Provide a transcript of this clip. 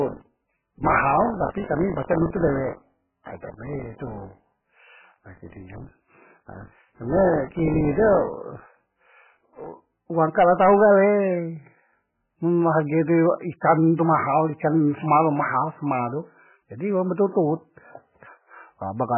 mahal tapi kami pacak notot dewek ha tapi itu jadi kan, kerne kini tu ee wang kak la tau gale men harge tu iw- ikan tu mahal ikan sema tu mahal sema tu jadi wong betotot, ha